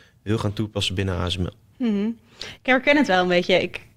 wil gaan toepassen binnen ASML. Mm Ik herken het wel een beetje. Ik,